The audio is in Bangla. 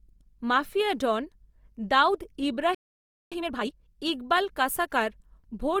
মাফিয়া ডন দাউদ ইব্রাহিমের ভাই, ইকবাল কাসকার,